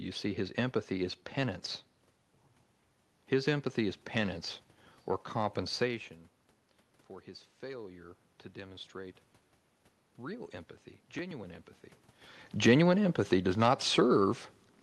You see, his empathy is penance. His empathy is penance or compensation for his failure to demonstrate real empathy, genuine empathy. Genuine empathy does not serve